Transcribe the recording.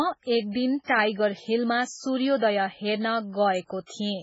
एक दिन टाइगर हिलमा सूर्योदय हेर्न गएको थिएँ।